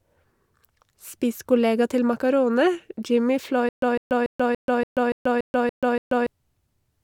Spisskollega til Maccarone, Jimmy Floyd